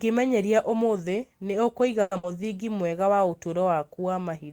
Ũngĩĩmenyeria ũmũthĩ, nĩ ũkũiga mũthingi mwega wa ũtũũro waku wa mahinda